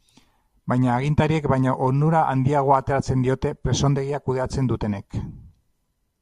Baina agintariek baino onura handiagoa ateratzen diote presondegia kudeatzen dutenek.